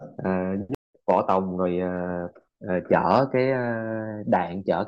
ờ, giúp võ tòng rồi ờ, ờ, chở cái ờ, đạn chở